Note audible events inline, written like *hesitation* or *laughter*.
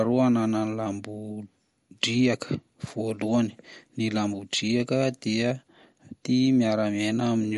ananan'ny lambo *hesitation* ndriaka: voalohany, ny lambondriaka dia tia miara-miaina amin'ny